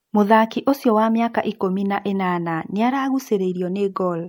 Mũthaki ũcio wa mĩaka ikũmi na ĩnana nĩaragucĩrĩrio nĩ Gor.